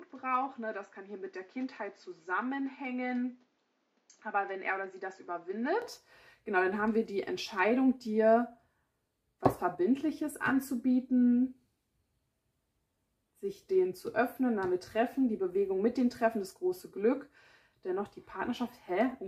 braucht. Ne? Das kann hier mit der Kindheit zusammenhängen. Aber wenn er oder sie das überwindet, genau, dann haben wir die Entscheidung, dir was Verbindliches anzubieten, sich denen zu öffnen. damit Treffen, die Bewegung mit dem Treffen, das große Glück, dennoch die Partnerschaft, hä,